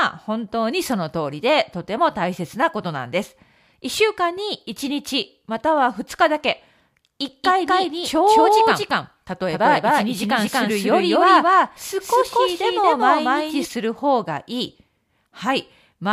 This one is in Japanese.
本当にその通りでとても大切なことなんです。1週間に1日または2日だけ、1回に長時間、例えば1、2時間するよりは少しでも毎日する方がいい。はい、